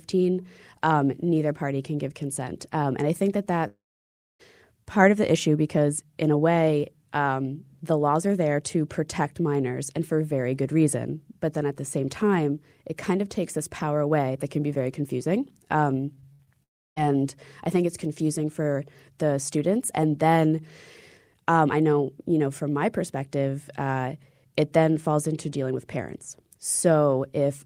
15, um, neither party can give consent. Um, and I think that that's part of the issue because, in a way, um, the laws are there to protect minors and for very good reason. But then at the same time, it kind of takes this power away that can be very confusing. Um, and I think it's confusing for the students. And then um, I know, you know, from my perspective, uh, it then falls into dealing with parents. So if